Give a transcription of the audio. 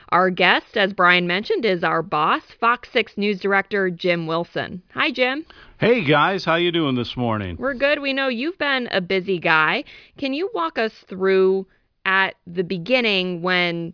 Our guest, as Bryan mentioned, is our boss, Fox 6 News Director Jim Wilson. Hi, Jim. Hey guys, how you doing this morning? We're good. We know you've been a busy guy. Can you walk us through at the beginning when